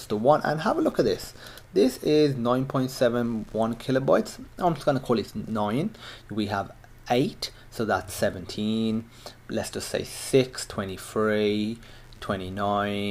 the one. And have a look at this. This is 9.71 kilobytes. I'm just going to call it 9. We have 8, so that's 17. Let's just say 6, 23, 29,